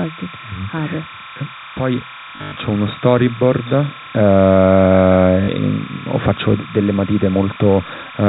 mhm. habe. Ähm, poi faccio uno storyboard Uh, in, o faccio delle matite molto uh,